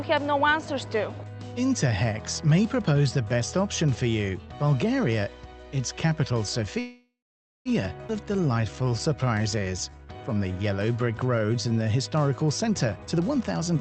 have no answers to. Inter HECS may propose the best option for you. Bulgaria, its capital Sofia, of delightful surprises from the yellow brick roads in the historical centre to the 1,800